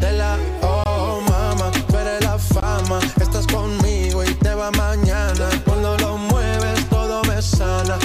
tela. Oh, mama, pero la fama. Estás conmigo y te va mañana